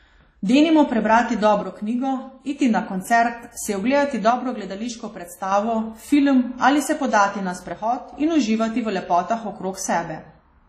Denimo prebrati dobro knjigo, iti na koncert, si ogledati dobro gledališko predstavo, film ali se podati na sprehod in uživati v lepotah okrog sebe.